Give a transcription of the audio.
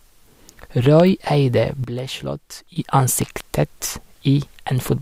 Roy Eide ble slått i ansiktet i en